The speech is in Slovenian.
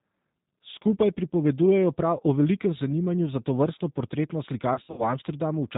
Skupaj pripovedujejo prav o velikem zanimanju za tovrstno portretno slikarstvo v Amsterdamu v